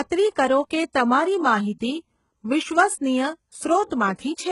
ખાતરી કરો કે તમારી માહિતી વિશ્વસનીય સ્રોતમાંથી છે.